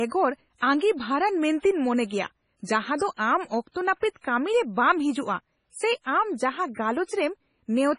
ᱵᱮᱜᱚᱨ ᱟᱹᱜᱤᱵᱷᱟᱨᱟᱱ ᱢᱮᱱᱛᱤᱧ ᱢᱚᱱᱮ ᱢᱮᱭᱟ ᱡᱟᱦᱟᱸᱫᱚ ᱟᱢ ᱚᱠᱛᱚ ᱱᱟᱹᱯᱤᱛ ᱠᱟᱹᱢᱤᱨᱮ ᱵᱟᱢ ᱦᱤᱡᱩᱜᱼᱟ ᱥᱮ ᱟᱢ ᱡᱟᱦᱟᱸ ᱜᱟᱞᱚᱪ ᱨᱮᱢ